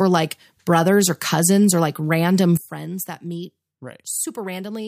or like brothers or cousins or like random friends that meet right super randomly